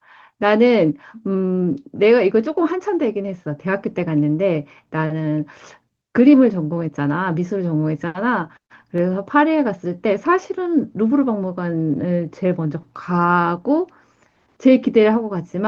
나는, 음, 내가 이거 조금 한참 되긴 했어. 대학교 때 갔는데 나는 그림을 전공했잖아. 미술을 전공했잖아. 그래서 파리에 갔을 때 사실은 루브르 박물관을 제일 먼저 가고 제일 기대를 하고 갔지만